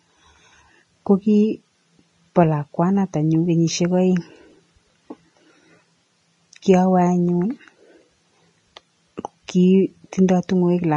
ko ki bo lakwanatanyu kenyisiek aeng, kiowe anyun ii, ki tindoi tungwek